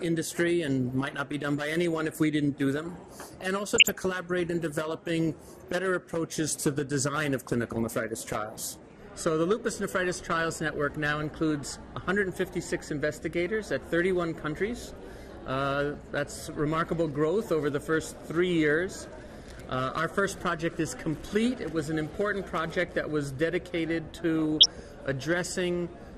industry and might not be done by anyone if we didn't do them, and also to collaborate in developing better approaches to the design of clinical nephritis trials. So the Lupus Nephritis Trials Network now includes 156 investigators at 31 countries. Uh, that's remarkable growth over the first three years. Uh, our first project is complete. It was an important project that was dedicated to addressing